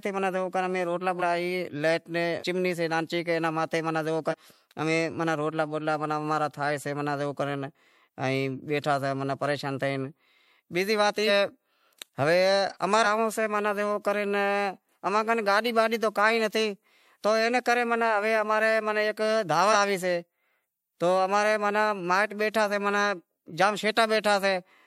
تی روٹلا باٹلا ای چمنی سے نانکی ایناں ماتھے زیوو کر امارا روٹلا بوٹلا ماناں ٹھائیسیں زیوو کر ائیں بیٹھا ساں پریشان تھئی۔ بیزی وات ای ہوے اماں زانونڑو سے زیو کر اماں کنیں گاڈی تو کائیں نتھی تو اینے کرے ہوے اماں رے ماناں ہیک دعوت آوی سے کہ تو امارا مائیٹ بیٹھا سے ماناں جام شیٹا بیٹھا سے